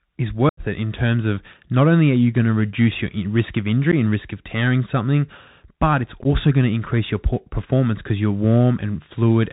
is worth it in terms of not only are you going to reduce your risk of injury and risk of tearing something, but it's also going to increase your performance because you're warm and fluid